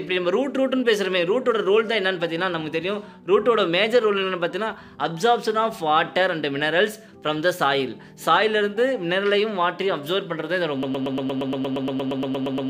இப்படி நம்ம root ரூட்னு பேசுகிறோமே ரூட்டோட role தான் என்னன்னு பார்த்தீங்கன்னா நமக்கு தெரியும் ரூட்டோட மேஜர் ரோல் என்னென்னு பார்த்தீங்கன்னா absorption of water and minerals from the soil சாயிலிருந்து மினரலையும் வாட்டரையும் அப்சர்வ் பண்ணுறது இதோட